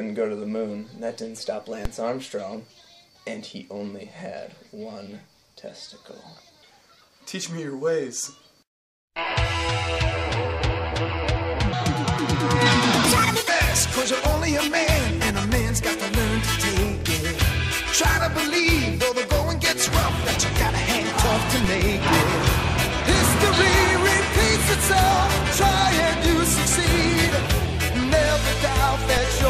couldn't go to the moon, and that didn't stop Lance Armstrong. And he only had one testicle. Teach me your ways. Try to be best, cause you're only a man, and a man's got the Try to believe, though the going gets rough, that you gotta hang tough to make it.